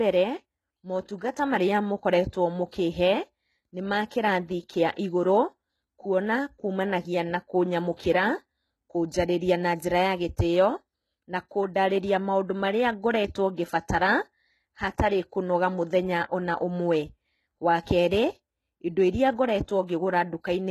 mbere, motungata marĩa mũkoretwo mũkĩhe, nĩ ma kĩrathi kĩa igũrũ, kuona kuumanagia na kũnyamũkĩra, kũnjarĩria na njĩra ya gĩtĩo, na kũndarĩria maũndũ marĩa ngoretwo ngĩbatara, hatarĩ kũnoga mũthenya ona ũmwe. Wa keerĩ, indo irĩa ngoretwo ngĩgũra nduka-inĩ